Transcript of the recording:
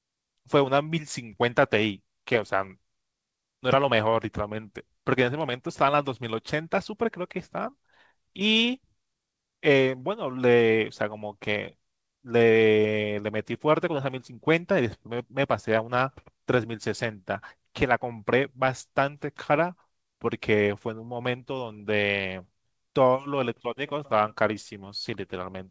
fue una 1050 Ti, que, o sea, no era lo mejor, literalmente. Porque en ese momento estaban las 2080 Super, creo que estaban. Eh, bueno, le, o sea, como que le, le metí fuerte con esa 1050 y después me, me pasé a una 3060, que la compré bastante cara porque fue en un momento donde todos los electrónicos estaban carísimos, sí, literalmente.